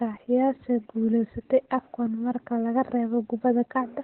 Yaase guuleystay AFCON marka laga reebo kubadda cagta?